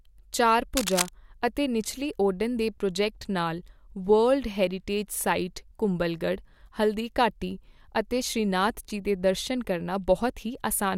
ਚਾਰਭੁਜਾ ਅਤੇ ਨਿਚੱਲੀ ਓਡਨ ਦੇ ਪ੍ਰੋਜੈਕਟ ਨਾਲ world heritage site Kumbhalgarh, Haldighati ਅਤੇ ਸ਼੍ਰੀਨਾਥਜੀ ਦੇ ਦਰਸ਼ਨ ਕਰਨਾ ਬਹੁਤ ਹੀ ਅਸਾਨ